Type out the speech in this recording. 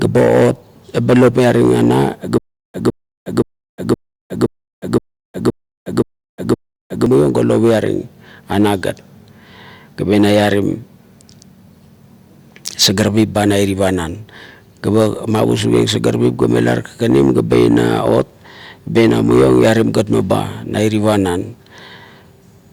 ga ba ot eba lopmiaring ana ga muiong ga lopiaring ana gat, ga ba ina iarim sagarabip ba na iri panan ga ba ina muiong ianim noba na iri panan